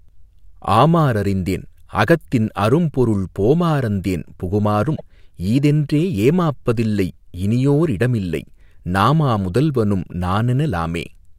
ஆமா றறிந்தேன் அகத்தின் அரும்பொருள் போமா றந்தேன் புகுமாறும் ஈதென்றே ஏமாப்ப தில்லை இனியோ ரிடமில்லை நாமா முதல்வனும் நனென லாமே.